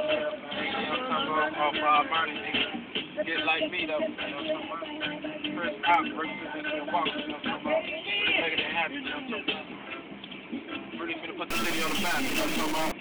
about? i Off nigga. Get like me, though. You know what I'm talking about? First cop, first walk, you know what I'm talking about? Making it happen, you know put the city on the map. You know what I'm talking about?